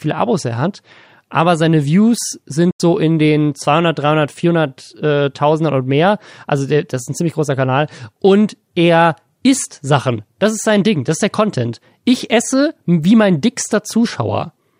viele Abos er hat. Aber seine Views sind so in den 200, 300, 400, äh, Tausender und mehr. Also der, das ist ein ziemlich großer Kanal. Und er isst Sachen. Das ist sein Ding. Das ist der Content. Ich esse wie mein dickster Zuschauer.